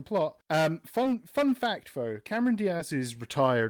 plot. Um, fun fun fact though, Cameron Diaz is retired